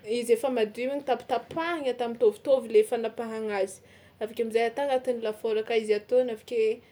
izy efa madio igny tapatapahagna ata mitôvitôvy le fanapahagna azy avy akeo am'zay ata anatin'ny lafaoro aka izy atôno avy ke